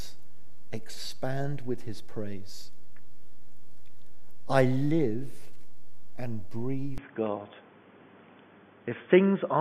expand with his praise. I live and breathe God. If things